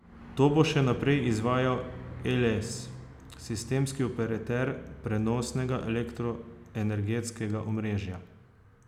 To bo še naprej izvajal Eles, sistemski operater prenosnega elektroenergetskega omrežja.